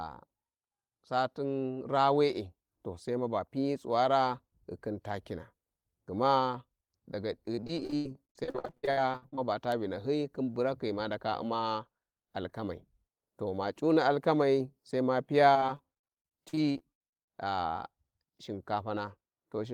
satin raa we`e, to sai maba pinyi tsuwers ghi khin takina gma ghi di`i sai mapiya maba ta vinahyi, khin burakhi ghi ma ndaka u`ma alkamai, to ma c'u ni alkasmai sai ma piya, ti shinkstana, to